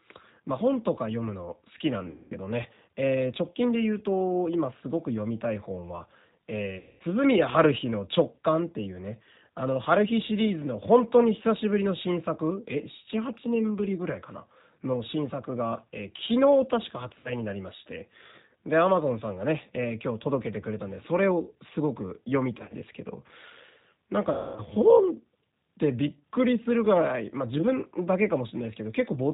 まあ、本とか読むの好きなんけどね。えー、直近で言うと、今すごく読みたい本は、え鈴宮春日の直感っていうね、あの、春日シリーズの本当に久しぶりの新作、え、7、8年ぶりぐらいかな。の新作が、えー、昨日確か発になりまして、で、アマゾンさんがね、えー、今日届けてくれたんで、それをすごく読みたいですけど、なんか本ってびっくりするぐらい、まあ、自分だけかもしれないですけど、結構没